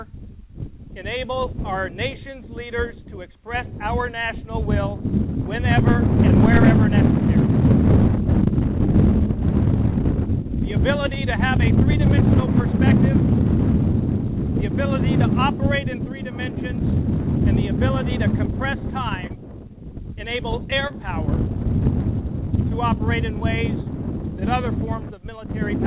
enable our nation's leaders to express our national will whenever and wherever necessary. The ability to have a three-dimensional perspective the ability to operate in three dimensions, and the ability to compress time enable air power to operate in ways that other forms of military